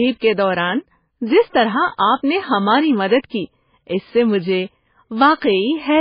کے دوران جس طرح آپ نے ہماری مدد کی اس سے مجھے واقعی